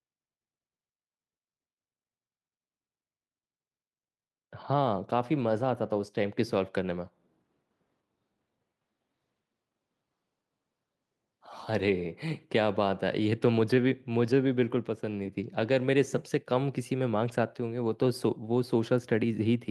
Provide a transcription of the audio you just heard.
हाँ काफ़ी मज़ा आता था उस टाइम के सॉल्व करने में अरे क्या बात है ये तो मुझे भी मुझे भी बिल्कुल पसंद नहीं थी अगर मेरे सबसे कम किसी में मार्क्स आते होंगे वो तो सो, वो सोशल स्टडीज़ ही